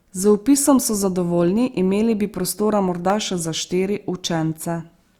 Z vpisom so zadovoljni, imeli bi prostora morda še za štiri učence.